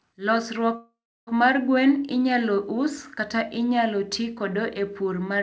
losruok mar gwen inyalo us kata inyalo ti kode e pur mar